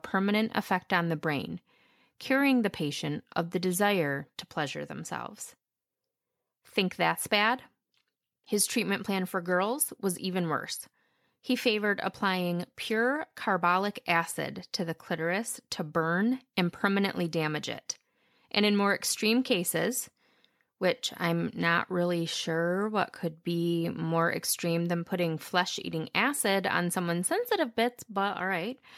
permanent effect on the brain, curing the patient of the desire to pleasure themselves. Think that's bad? His treatment plan for girls was even worse. He favored applying pure carbolic acid to the clitoris to burn and permanently damage it. And in more extreme cases, which I'm not really sure what could be more extreme than putting flesh eating acid on someone's sensitive bits, but all right.